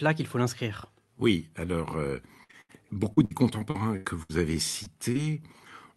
qu'il faut l'inscrire. Oui, alors euh, beaucoup des contemporains que vous avez cités